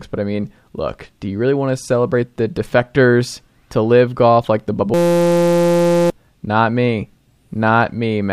But I mean, look, do you really want to celebrate the defectors to live golf like the Bubba Not me. Not me,